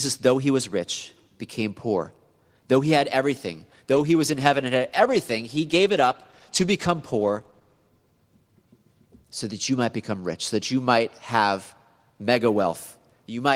though he was rich, became poor. Though he had everything, though he was in heaven and had everything, he gave it up to become poor so that you might become rich, so that you might have mega wealth. You might